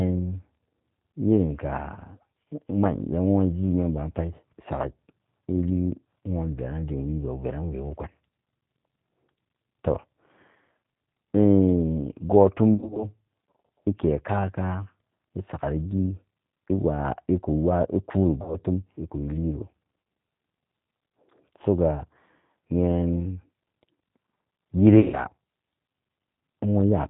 yaren ka manja wun ji menu pat isa ga ile won veran dem webe veran we wakan in gotombu ike kaka isa gu rage iwa iko koro gutom ika lero su ga nen yiri won ya